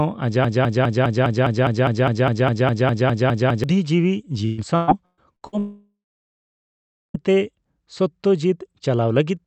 ᱟᱡᱟᱜ ᱵᱩᱫᱽᱫᱷᱤᱡᱤᱵᱤ ᱡᱤᱣᱚᱱ ᱥᱟᱣ ᱠᱚᱢ ᱚᱡᱮᱛᱮ ᱥᱚᱹᱛᱛᱚᱡᱤᱛ ᱪᱟᱞᱟᱣ ᱞᱟᱹᱜᱤᱫ